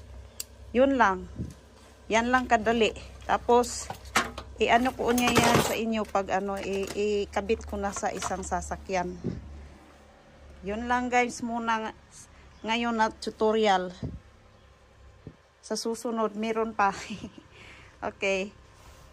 Yun lang. Yan lang kadali. Tapos, i-ano ko niya yan sa inyo pag ano, ikabit ko na sa isang sasakyan. Yun lang guys, muna ngayon na tutorial. Sa susunod, meron pa. okay.